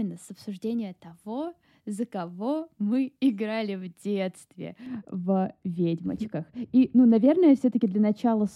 с обсуждения того, за кого мы играли в детстве в «Ведьмочках». И, ну, наверное, все таки для начала